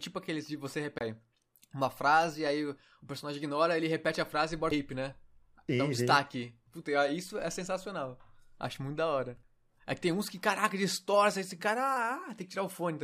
tipo aqueles de você repete, vai, uma frase, aí o personagem ignora, ele repete a frase e bota rape, né? Dá um destaque. Puta, isso é sensacional. Acho muito da hora. É que tem uns que, caraca, distorce, esse cara, ah, tem que tirar o fone, tá